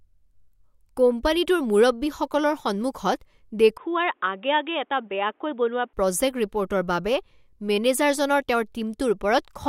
কোম্পানীটোৰ মুৰব্বীসকলৰ সন্মুখত দেখুওৱাৰ আগে আগে এটা বেয়াকৈ বনোৱা প্ৰজেক্ট ৰিপ'ৰ্টৰ বাবে মেনেজাৰজনৰ তেওঁৰ টীমটোৰ ওপৰত